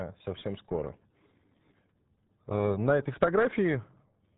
совсем скоро. Э, на этой фотографии